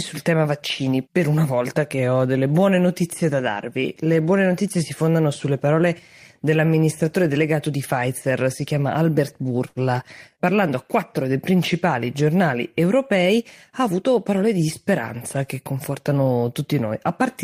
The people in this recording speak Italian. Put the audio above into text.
sul tema vaccini, per una volta che ho delle buone notizie da darvi. Le buone notizie si fondano sulle parole dell'amministratore delegato di Pfizer, si chiama Albert Burla. Parlando a quattro dei principali giornali europei, ha avuto parole di speranza che confortano tutti noi, a partire